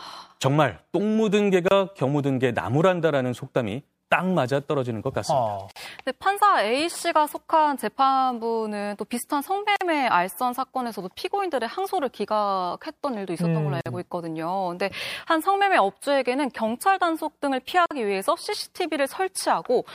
정말 똥 묻은 개가 겨 묻은 개 나무란다라는 속담이 딱 맞아 떨어지는 것 같습니다. 아. 판사 A 씨가 속한 재판부는 또 비슷한 성매매 알선 사건에서도 피고인들의 항소를 기각했던 일도 있었던 음. 걸로 알고 있거든요. 근데 한 성매매 업주에게는 경찰 단속 등을 피하기 위해서 CCTV를 설치하고